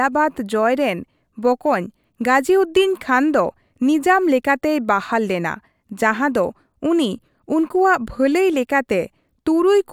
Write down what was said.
ᱥᱟᱞᱟᱵᱟᱫᱽ ᱡᱚᱭ ᱨᱮᱱ ᱵᱚᱠᱚᱧ ᱜᱟᱡᱤᱩᱫᱤᱱ ᱠᱷᱟᱱ ᱫᱚ ᱱᱤᱡᱟᱢ ᱞᱮᱠᱟᱛᱮᱭ ᱵᱟᱦᱟᱞ ᱞᱮᱱᱟ, ᱡᱟᱸᱦᱟ ᱫᱚ ᱩᱱᱤ ᱩᱱᱠᱩᱣᱟᱜ ᱵᱷᱟᱹᱞᱟᱹᱭ ᱞᱮᱠᱟᱛᱮ ᱛᱩᱨᱩᱭ